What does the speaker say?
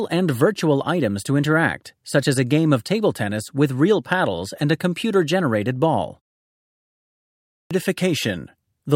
and virtual items to interact, such as a game of table tennis with real paddles and a computer generated ball. Aridification the